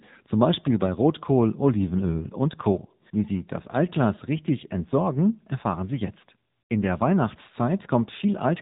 zum Beispiel bei Rotkohl, Olivenöl und Co. Wie Sie das Altglas richtig entsorgen, erfahren Sie jetzt. In der Weihnachtszeit kommt viel